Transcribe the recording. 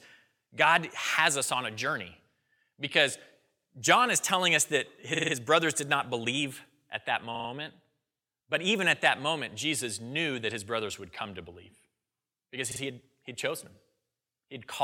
God has us on a journey because John is telling us that his brothers did not believe at that moment. But even at that moment, Jesus knew that his brothers would come to believe because he had, he'd chosen them, he'd called